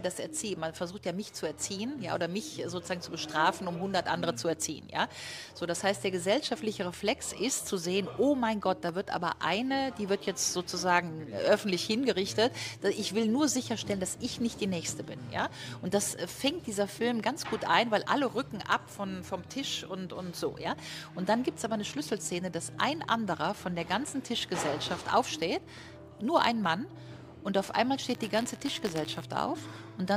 das Erziehen. Man versucht ja, mich zu erziehen, ja, oder mich sozusagen zu bestrafen, um 100 andere mhm. zu erziehen, ja. So, das heißt, der gesellschaftliche Reflex ist zu sehen, oh mein Gott, da wird aber eine, die wird jetzt sozusagen öffentlich hingerichtet. Ich will nur sicherstellen, dass ich nicht die Nächste bin, ja. Und das fängt dieser Film ganz gut gut ein, weil alle rücken ab von, vom Tisch und, und so. Ja? Und dann gibt es aber eine Schlüsselszene, dass ein anderer von der ganzen Tischgesellschaft aufsteht, nur ein Mann, und auf einmal steht die ganze Tischgesellschaft auf und dann